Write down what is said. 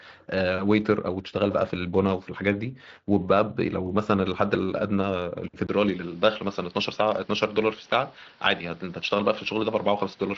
ويتر او تشتغل بقى في البنا وفي الحاجات دي وبقى ب- لو مثلا الحد الادنى الفيدرالي للدخل مثلا 12 ساعه 12 دولار في الساعه عادي هت- انت هتشتغل بقى في الشغل ده ب 4 و5 دولار